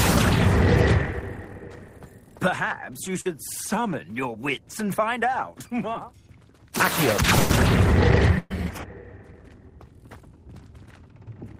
Perhaps you should summon your wits and find out. Accio.